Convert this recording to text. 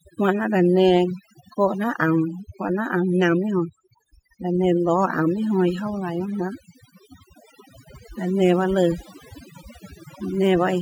juánhã jnanà laå nenã çóhã jnanhà aunå juáhã jnanhà aunå naunã minhà jonã laã nenã lóâ aunå minhà jonã iâ jouà laã guionà jnanhà laã nenã bahâ lùã çounã iã nenã bahâ iã juánhã jnanà lahâ láhã jmonå tsouã jninå aunå láhã çuhå tsouã aunå nenã láhà láhã lóâ aunå jonã çounã nenã bahâ laê siå lùã juanê jnanà guiohà